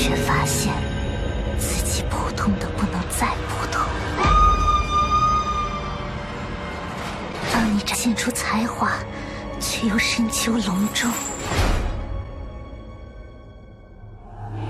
却发现自己普通的不能再普通。当你展现出才华。却又深秋隆中。